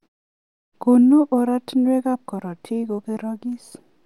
Konu oratunwek ab karotik kokerakis.